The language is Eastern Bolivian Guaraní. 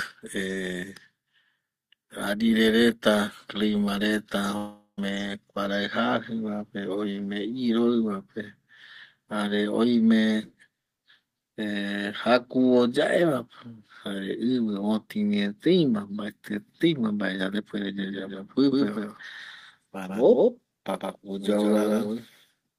avi arire reta, clima reta oime kuaraɨ jajɨ va pe, oime iroɨ va pe jare oime jakuvo yae va jare ivi otini eteima mbaeti eteima mbae yandepuere yayapo pipe va, jaema opa ko oyoavi avi se